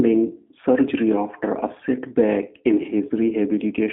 surgery after a setback in his rehabilitation